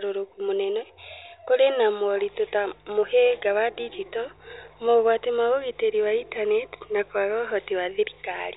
ũgarũrũku mũnene, kũrĩ na moritũ ta mũhĩnga wa digito, mogwati ma ũgitĩri wa intaneti, na kwaga ũhoti wa thirikari.